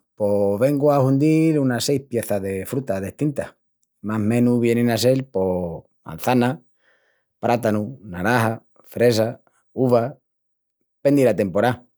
pos vengu a hundíl unas seis pieças de frutas destintas i más menus vienin a sel pos mançanas, prátanus, naranjas, fresas, uvas, pendi la temporá.